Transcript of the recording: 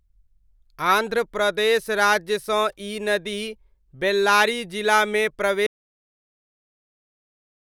आन्ध्र प्रदेश राज्यसँ ई नदी बेल्लारी जिलामे प्रवेश